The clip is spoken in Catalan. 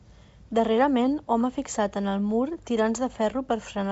Darrerament hom ha fixat en el mur tirants de ferro per frenar